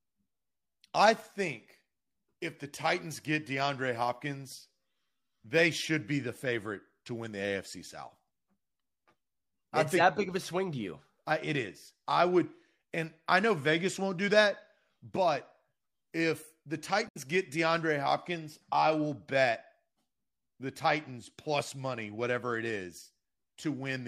I think if the Titans get DeAndre Hopkins, they should be the favorite to win the AFC South. I it's that big of a swing to you. I, it is. I would, and I know Vegas won't do that, but if the Titans get DeAndre Hopkins, I will bet the Titans plus money, whatever it is, to win